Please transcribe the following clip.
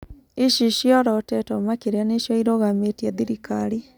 Ici ciorotĩtwo makĩria nĩcio irũgamĩtie thirikari.